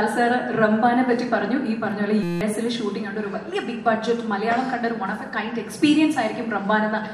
sir റംബാനെ പറ്റി പറഞ്ഞു ഈ പറഞ്ഞ പോലെ എസിൽ ഷൂട്ടിംഗ് കണ്ട ഒരു വലിയ ബിഗ് ബഡ്ജറ്റ് മലയാളം കണ്ട ഒരു one of a kind experience ആയിരിക്കും റംബാൻ എന്ന്